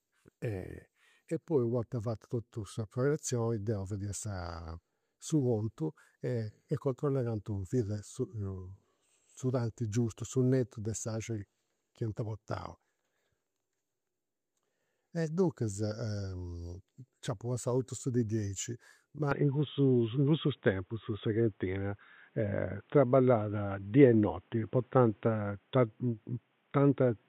E poi u'orta fatu totu s'operazioni deu fadia sa su contu e controllà cantu fiat su su tanti giustu, su nettu de s'axia chi iant portau. E duncas nci apu passau totu sa dì diaici. Ma in cussus, cussus tempus sa cantina traballat dì e noti, portant